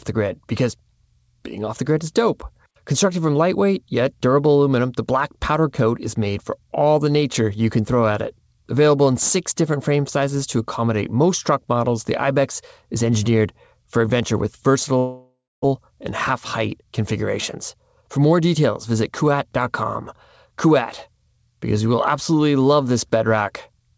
the grid because being off the grid is dope. Constructed from lightweight yet durable aluminum, the black powder coat is made for all the nature you can throw at it. Available in six different frame sizes to accommodate most truck models, the Ibex is engineered for adventure with versatile full and half height configurations. For more details, visit kuat.com. Kuat, because you will absolutely love this bed rack